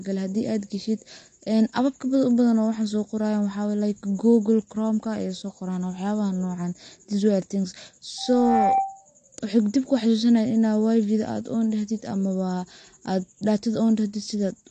kale hadi ad gashid apapka ugubadhan waxaa liskaga bahanayahay in datada laisticmalo marwalbo oo arimahas lagudax jiro, sas darted arimahan ad ayay ugubadhanyihin qadadka ona sida